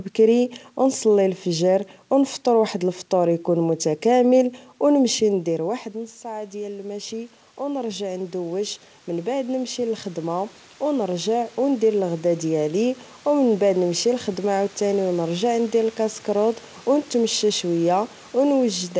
بكري أونصلي الفجر أو نفطر واحد الفطور إيكون متكامل أو نمشي ندير واحد نص ساعة ديال المشي أو نرجع ندوش من بعد نمشي الخدمة أنرجع أندير الغدا ديالي أمنبعد نمشي الخدمة عوتاني أنرجع ندير كسكروت أو نتمشى شوية أو نوجد